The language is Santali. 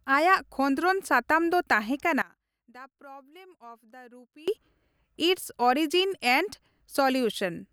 ᱟᱭᱟᱜ ᱠᱷᱚᱫᱽᱨᱚᱱ ᱥᱟᱛᱟᱢ ᱫᱚ ᱛᱟᱦᱮᱸᱠᱟᱱᱟ, the problem of the rupee its origin and solution.